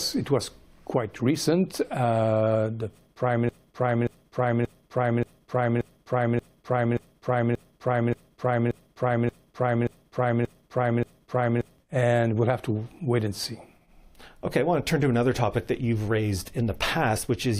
it was quite recent. Uh, the Prime and we'll have to wait and see. Okay, I want to turn to another topic that you've raised in the past, which is